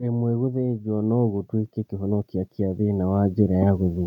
Rimwe gũthĩnjwo no gũtuĩke kĩhonia kia thĩna wa njĩra ya gũthuguma